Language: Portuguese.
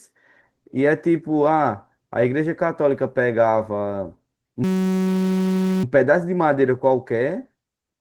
E é tipo, ah, a Igreja Católica pegava um pedaço de madeira qualquer,